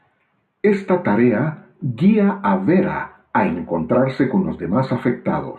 Esta tarea guía a Vera a encontrarse con los demás afectados.